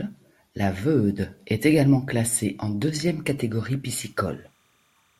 la Veude est également classée en deuxième catégorie piscicole.